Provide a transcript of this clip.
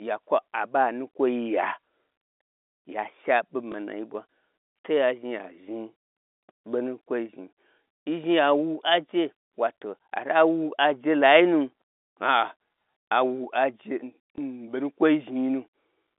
ya kwu aɓo anu kwoi ya, ya shi aɓo manai ɓwa teya zni ya zhni ɓo nukwoi zhnia yi zhni ya wu aje wato ata wu aje lainu a'a awu aje n ɓonu kwoi zhniinu n